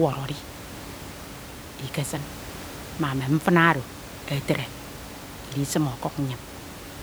oworo edi ikesin, mak mfana oro itre idisim ọkuk nnyin,